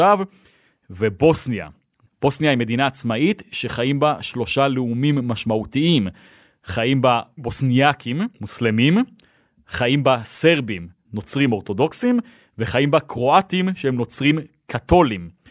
ובוסניה. בוסניה היא מדינה עצמאית שחיים בה שלושה לאומים משמעותיים. חיים בה בוסניאקים, מוסלמים, חיים בה סרבים, נוצרים אורתודוקסים, וחיים בה קרואטים שהם נוצרים קתולים.